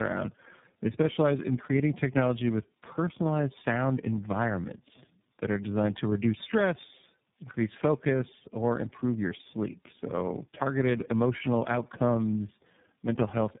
around. They specialize in creating technology with personalized sound environments that are designed to reduce stress, increase focus, or improve your sleep. So, targeted emotional outcomes, mental health